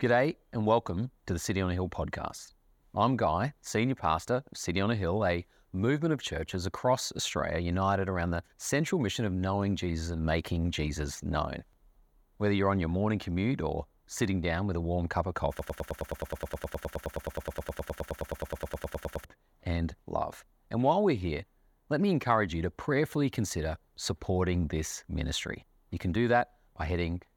G'day and welcome to the City on a Hill podcast. I'm Guy, Senior Pastor of City on a Hill, a movement of churches across Australia united around the central mission of knowing Jesus and making Jesus known. Whether you're on your morning commute or sitting down with a warm cup of coffee, and love. And while we're here, let me encourage you to prayerfully consider supporting this ministry. You can do that by heading